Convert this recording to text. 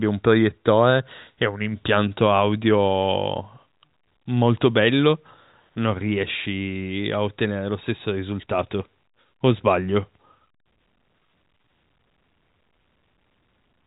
un proiettore e un impianto audio molto bello, non riesci a ottenere lo stesso risultato. O sbaglio?